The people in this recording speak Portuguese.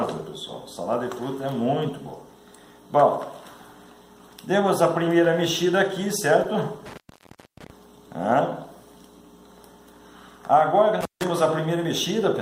pessoal. Salada de fruta é muito bom. Bom, demos a primeira mexida aqui, certo? Agora que demos a primeira mexida,